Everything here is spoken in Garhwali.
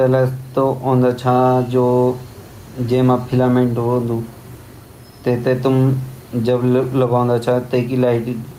द्ववारा चलन अर जु नया बलब छिन यु भी बिजली द्वारा चलन जु पुराना बलब छिन ऊमा अंदर बाटिन फिलामेंट ब्वन छे भई वेते